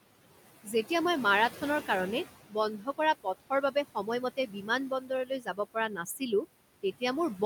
যেতিয়া মই মাৰাথনৰ কাৰণে বন্ধ কৰা পথৰ বাবে সময়মতে বিমানবন্দৰলৈ যাব পৰা নাছিলো তেতিয়া মোৰ